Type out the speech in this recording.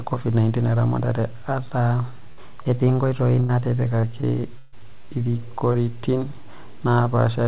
Covid-19 eramatare ata etii ngoitoi naatipikaki irikoritin naapasha